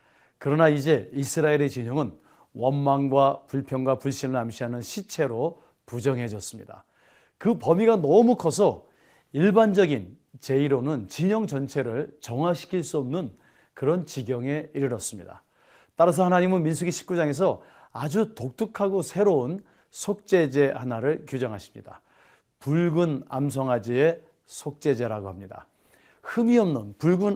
그러나 이제 이스라엘의 진영은 원망과 불평과 불신을 암시하는 시체로 부정해졌습니다. 그 범위가 너무 커서 일반적인 제1호는 진영 전체를 정화시킬 수 없는 그런 지경에 이르렀습니다. 따라서 하나님은 민수기 19장에서 아주 독특하고 새로운 속죄제 하나를 규정하십니다. 붉은 암성아지의 속죄제라고 합니다. 흠이 없는 붉은